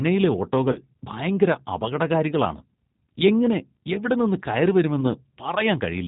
ചെന്നൈയിലെ ഓട്ടോകള്‍ ഭയങ്കര അപകടകാരികളാണ്, എങ്ങനെ എവിടെ നിന്ന് കയറിവരുമെന്ന് പറയാന്‍ കഴിയില്ല.